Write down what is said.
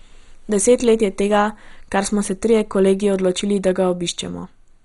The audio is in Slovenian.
Deset let je tega, kar smo se trije kolegi odločili, da ga obiščemo.